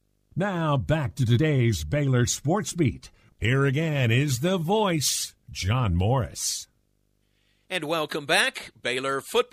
Now back to today's Baylor Sports Beat. Here again is the voice, John Morris. And welcome back. Baylor